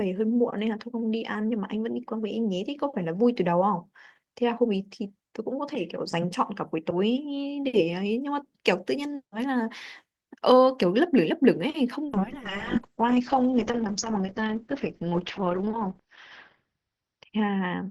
về hơi muộn nên là thôi không đi ăn nhưng mà anh vẫn đi qua với anh nhé thì có phải là vui từ đầu không thế là hôm ý thì tớ cũng có thể kiểu dành trọn cả buổi tối để ấy nhưng mà kiểu tự nhiên nói là ờ kiểu lấp lửng lấp lửng ấy không nói là có ai không người ta làm sao mà người ta cứ phải ngồi chờ đúng không À,